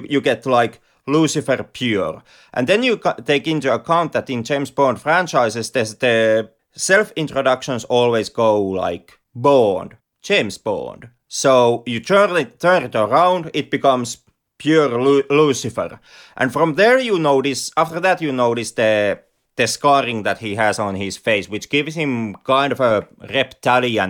you get like Lucifer Pure. And then you take into account that in James Bond franchises, the self introductions always go like Bond, James Bond. So you turn it, turn it around, it becomes pure Lu- Lucifer. And from there, you notice, after that, you notice the the scarring that he has on his face, which gives him kind of a reptilian